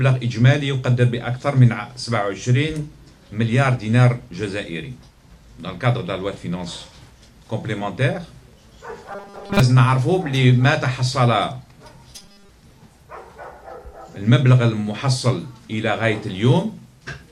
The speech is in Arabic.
إجمالي يقدر بأكثر من 27 مليار دينار جزائري في الكادر cadre de la loi ولازم نعرفوا بلي ما تحصل المبلغ المحصل الى غايه اليوم